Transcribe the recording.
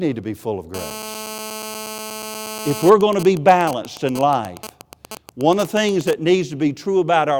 need to be full of grace. If we're going to be balanced in life, one of the things that needs to be true about our